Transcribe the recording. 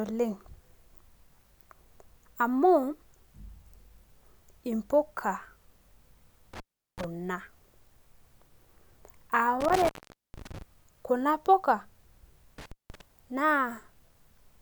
oleng. Amuu impuka kuna. Aa kuna puka naa